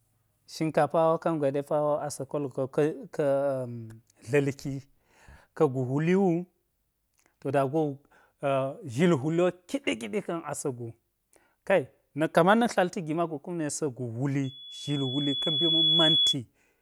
shinkafa wo kangwe ɗe parwo asa̱ kol go ka̱- ka- dla̱lki, ka̱a̱ gu hwuli wu to da go a zhil hwuli kiɗi kiɗi ka̱n a̱sa̱ gu, kai kaman na̱k tlalti gi mago kume sa gu hwuli zhil hwuli ka̱ mbi